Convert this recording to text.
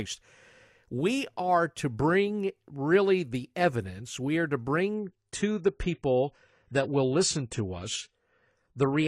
We are to bring really the evidence. We are to bring to the people that will listen to us the